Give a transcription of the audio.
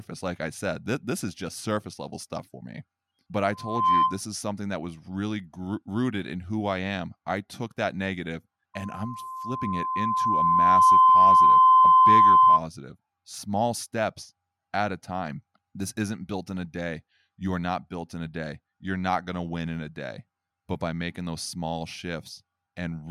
Like I said, Th- this is just surface level stuff for me. But I told you, this is something that was really gr- rooted in who I am. I took that negative and I'm flipping it into a massive positive, a bigger positive, small steps at a time. This isn't built in a day. You are not built in a day. You're not going to win in a day. But by making those small shifts and